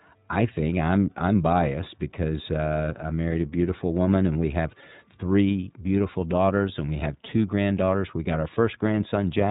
I think I'm I'm biased because uh, I married a beautiful woman, and we have three beautiful daughters, and we have two granddaughters. We got our first grandson Jack